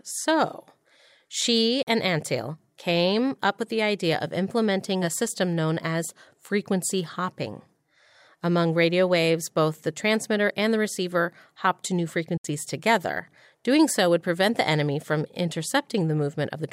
So she and Antheil came up with the idea of implementing a system known as frequency hopping. Among radio waves, both the transmitter and the receiver hop to new frequencies together. Doing so would prevent the enemy from intercepting the movement of the